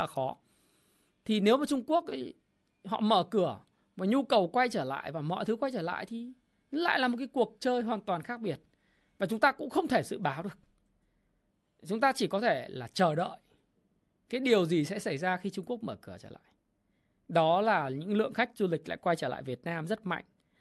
là khó thì nếu mà trung quốc ấy, họ mở cửa và nhu cầu quay trở lại và mọi thứ quay trở lại thì lại là một cái cuộc chơi hoàn toàn khác biệt và chúng ta cũng không thể dự báo được Chúng ta chỉ có thể là chờ đợi cái điều gì sẽ xảy ra khi Trung Quốc mở cửa trở lại. Đó là những lượng khách du lịch lại quay trở lại Việt Nam rất mạnh.